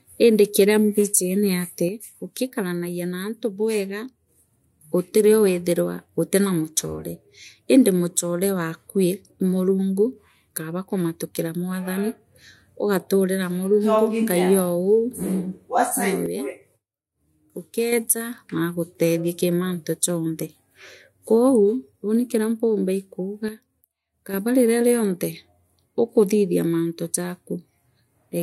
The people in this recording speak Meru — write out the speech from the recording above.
Indi kiria mbiji ni ati ugikaranagia na antu bwega utirio withira utina muchore indi muchore waakui li murungu Kaaba kumatukire mwathani ugaturira murungu ngaio o uu now likeeja naagutethie kiimanthi jonthe kou uuni kiria mpumba iikuuga Kaaba riria rionthe ukuthithia mantu jaaku